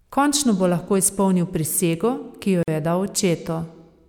Končno bo lahko izpolnil prisego, ki jo je dal očetu.